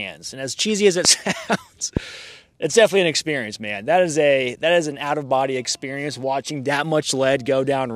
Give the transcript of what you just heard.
hands. And as cheesy as it sounds, it's definitely an experience, man. That is a that is an out of body experience watching that much lead go down